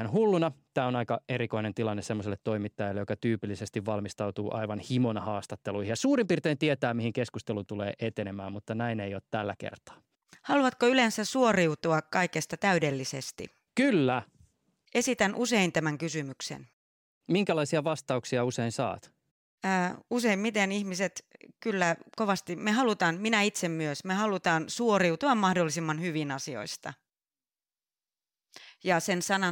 ihan hulluna, tämä on aika erikoinen tilanne semmoiselle toimittajalle, joka tyypillisesti valmistautuu aivan himona haastatteluihin ja suurin piirtein tietää, mihin keskustelu tulee etenemään, mutta näin ei ole tällä kertaa. Haluatko yleensä suoriutua kaikesta täydellisesti? Kyllä. Esitän usein tämän kysymyksen. Minkälaisia vastauksia usein saat? Ää, usein miten ihmiset kyllä kovasti, me halutaan, minä itse myös, me halutaan suoriutua mahdollisimman hyvin asioista. Ja sen sanan